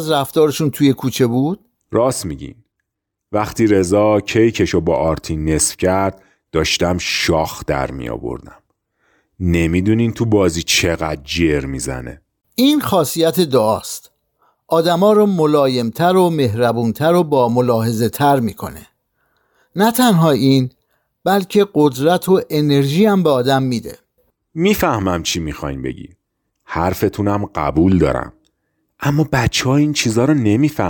از رفتارشون توی کوچه بود؟ راست میگین وقتی رضا رو با آرتین نصف کرد داشتم شاخ در می آوردم نمیدونین تو بازی چقدر جر میزنه این خاصیت دعاست آدما رو ملایمتر و مهربونتر و با ملاحظه تر میکنه نه تنها این بلکه قدرت و انرژی هم به آدم میده میفهمم چی میخواین بگی حرفتونم قبول دارم اما بچه ها این چیزها رو نمیفهمن